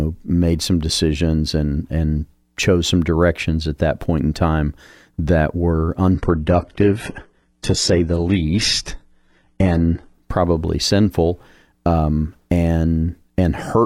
know, made some decisions and, and chose some directions at that point in time that were unproductive to say the least, and probably sinful, um, and and hurtful